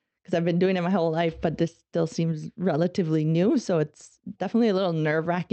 because I've been doing it my whole life, but this still seems relatively new. So it's definitely a little nerve wracking,